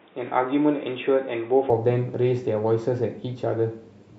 an argument ensued and both of them raised their voices at each other